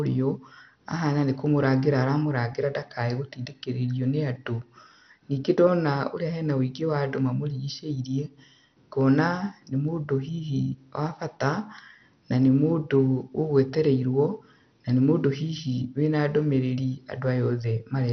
ũrĩo, ahana nĩ kũmũrangĩra aramũrangĩra ndakae gũtindĩkĩrĩrio nĩ andũ. Ningĩ ndona ũrĩa hena ũingĩ wa andũ mamũrigicĩirie, ngona nĩ mũndũ hihi wa bata, na nĩ mũndũ ũgũetereirwo, na nĩ mũndũ hihi wĩna ndũmĩrĩri andũ aya othe marenda